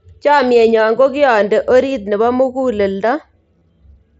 Chamnyenyo ko kiande orit nebo muguleldo